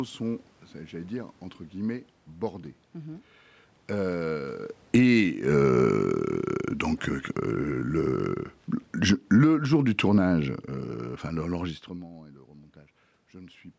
sont, j'allais dire, entre guillemets, bordées. Mhm. euh, et euh, donc, euh, le, jour du tournage, euh, l'enregistrement et le remontage, je ne suis pas